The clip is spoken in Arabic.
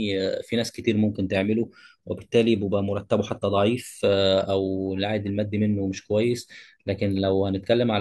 آه، في ناس كتير ممكن تعمله وبالتالي بيبقى مرتبه حتى ضعيف آه، او العائد المادي منه مش كويس لكن لو هنتكلم على